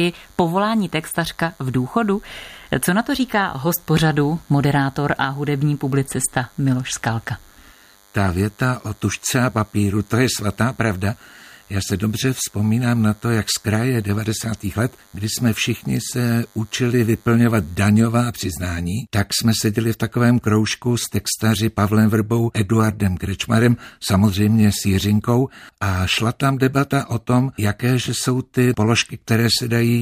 Povolání textařka v důchodu. Co na to říká host pořadu, moderátor a hudební publicista Miloš Skalka? Ta věta o tušce a papíru, to je svatá pravda. Já se dobře vzpomínám na to, jak z kraje 90. let, kdy jsme všichni se učili vyplňovat daňová přiznání, tak jsme seděli v takovém kroužku s textaři Pavlem Vrbou, Eduardem Krečmarem, samozřejmě s Jiřinkou a šla tam debata o tom, jaké že jsou ty položky, které se dají